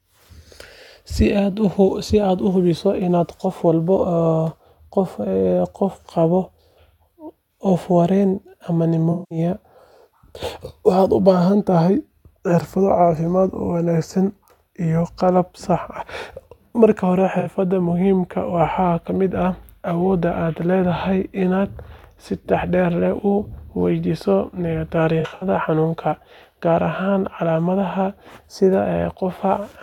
Si aad u hubiso in qof qabo oof-wareen ama pneumonia, waxaad u baahan tahay xirfado caafimaad oo wanaagsan iyo qalab sax ah. Marka hore, xirfadaha muhiimka ah waxaa ka mid ah awoodda aad u leedahay inaad si taxadar leh u weydiiso taariikhda xanuunka, gaar ahaan calaamadaha sida qufac,